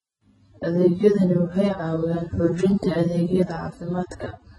Adeegyadani waxay caawiyaan xoojinta adeegyada caafimaadka.